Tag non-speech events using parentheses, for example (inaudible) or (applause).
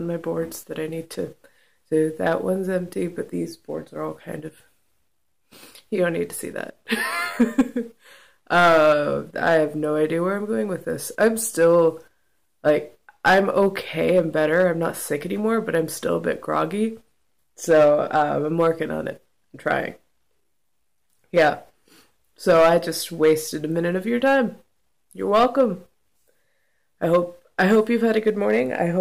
my boards that I need to do. That one's empty, but these boards are all kind of. You don't need to see that. (laughs) uh, I have no idea where I'm going with this. I'm still like I'm okay. I'm better. I'm not sick anymore, but I'm still a bit groggy. So um, I'm working on it. I'm trying. Yeah. So I just wasted a minute of your time. You're welcome. I hope I hope you've had a good morning. I